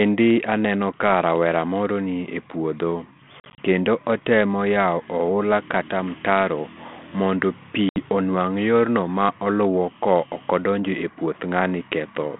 Kaendi aneno ka rawera moro ni e puodho. Kendo otemo yao oula kata mtaro mondo pii onwang' yorno ma oluwo ko okodonjo e puoth ng'ani ketho